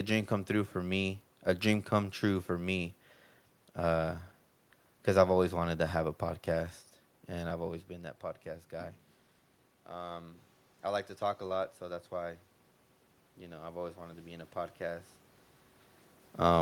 a dream come through for me, a dream come true for me, because uh, I've always wanted to have a podcast, and I've always been that podcast guy. Um, I like to talk a lot, so that's why, you know, I've always wanted to be in a podcast. Um,